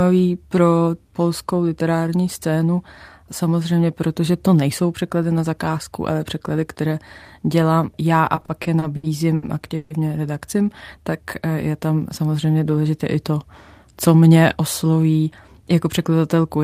zajímaví pro polskou literární scénu. Samozřejmě, protože to nejsou překlady na zakázku, ale překlady, které dělám já a pak je nabízím aktivně redakcím, tak eh, je tam samozřejmě důležité i to, co mě osloví jako překladatelku